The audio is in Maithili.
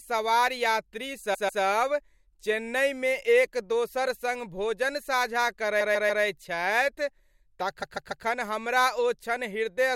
सवार यात्रीसभ चेन्नईमे एक दोसर सङ्ग भोजन साझा करैत छथि तखन हमरा ओ क्षण